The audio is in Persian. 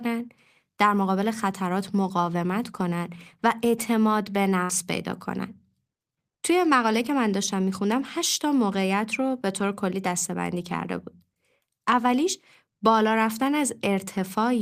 کنن، در مقابل خطرات مقاومت کنن و اعتماد به نفس پیدا کنن. توی مقاله که من داشتم میخوندم هشتا موقعیت رو به طور کلی دستبندی کرده بود. اولیش بالا رفتن از ارتفاعی